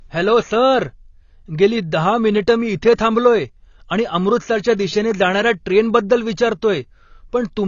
Hello sir! गेली दहा मिनिटं मी इथे थांबलोय आणि अमृतसरच्या दिशेने जाणार्या ट्रेनबद्दल विचारतोय, पण